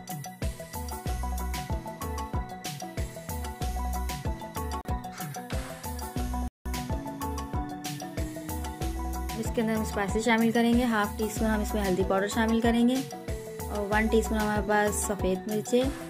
इसके अंदर हम स्पाइसेस शामिल करेंगे हाफ़ टी स्पून हम इसमें हल्दी पाउडर शामिल करेंगे और वन टी स्पून हमारे पास सफ़ेद मिर्चें